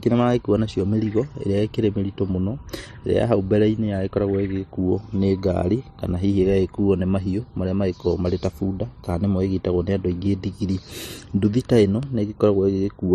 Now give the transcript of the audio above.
nĩmarĩgĩkua nacioa mĩrigo ĩrĩa ĩkĩrĩ mĩritũ mũno ĩrĩa hau mbereinĩ yagĩkoragwo ĩgĩkuwo nĩ ngari kana hihi magagĩkuwo nĩ mahiũ arĩa magĩkoragwo tarĩ ta buda kana ĩrĩa ĩgĩtagwo nĩ andũ aingĩ ndigiri, nduthi ta ĩno nĩgĩkoragwo ĩgĩgĩkuwa